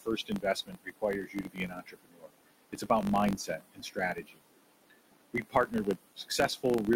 first investment requires you to be an entrepreneur. It's about mindset and strategy. We partnered with successful real